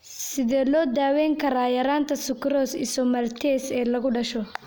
Sidee loo daweyn karaa yaraanta sucrase isomaltase (CSID) ee lagu dhasho?